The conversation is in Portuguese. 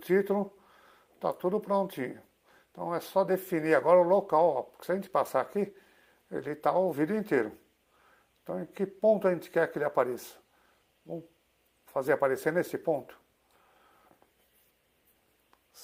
título, está tudo prontinho. Então é só definir agora o local, ó, porque se a gente passar aqui, ele está o vídeo inteiro. Então em que ponto a gente quer que ele apareça? Vamos fazer aparecer nesse ponto.